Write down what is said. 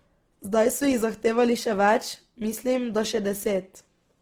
Zdaj so jih zahtevali še več, mislim, da še deset.